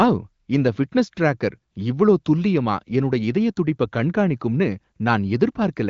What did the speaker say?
Wow! இந்த fitness tracker இவ்ளோ துல்லியமா என்னோட இதயத் துடிப்ப கண்காணிக்கும்னு நான் எதிர்பார்க்கல.